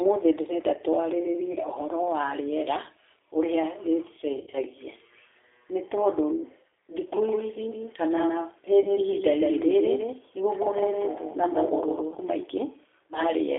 ũmũthĩ ndĩrenda tũarĩrĩrie ũhoro wa rĩera, ũrĩa rĩcenjagia. Nĩ tondũ thikũ ici, kana ihinda-inĩ rĩrĩ, nĩ gũkoretwo na maũgarũrũku maingĩ ma rĩera